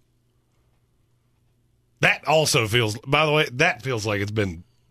That also feels, by the way, that feels like it's been